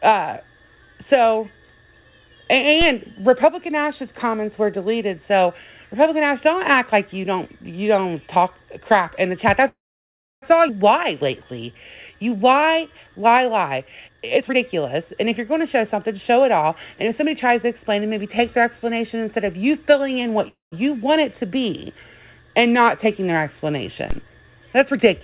Uh, so, and Republican Ash's comments were deleted. So, Republican Ash, don't act like you don't you don't talk crap in the chat. That's all lie lately. You lie, lie, lie. It's ridiculous. And if you're going to show something, show it all. And if somebody tries to explain it, maybe take their explanation instead of you filling in what you want it to be and not taking their explanation. That's